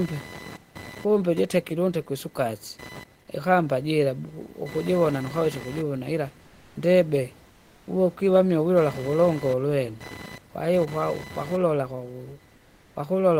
humpe jitekire unteku isukasi, jikamba buh- ukujivona nukawesa ukujivona ila ndebe, uvo ukivamia uvulola kuvulongo ulwene, kwahiyo ukwa- ukwakulola kwakuku, kwakulola